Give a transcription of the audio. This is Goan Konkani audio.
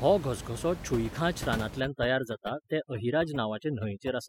हो घसघसो 'छुईखांच' रानांतल्यान तयार जाता ते अहिराज नांवाचे न्हंयचेर आसा.